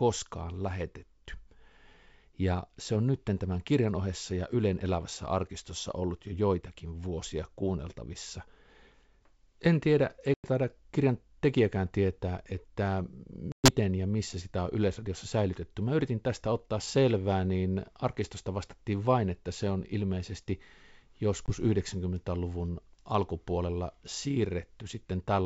koskaan lähetetty. Ja se on nytten tämän kirjan ohessa ja Ylen elävässä arkistossa ollut jo joitakin vuosia kuunneltavissa. En tiedä, eikä taida kirjan tekijäkään tietää, että miten ja missä sitä on Yleisradiossa säilytetty. Mä yritin tästä ottaa selvää, niin arkistosta vastattiin vain, että se on ilmeisesti joskus 90-luvun alkupuolella siirretty sitten